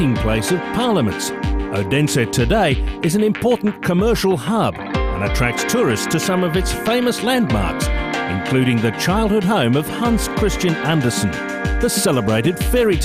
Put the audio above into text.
place of parliaments, Odense today is an important commercial hub and attracts tourists to some of its famous landmarks including the childhood home of Hans Christian Andersen, the celebrated fairy